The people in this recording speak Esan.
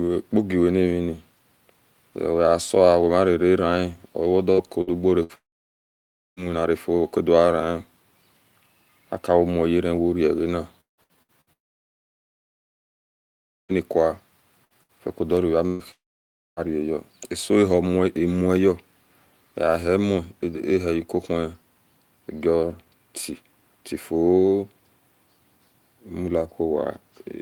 kogi oawinamini ivensen wemarere ra ni owidoko dugua okolowinaragin wekudiareni akianmeren woregani nimohanikua wefiecodu roriminer areyo aso ohimoni yo agahimo arenhykohen goti ti fio mulakowa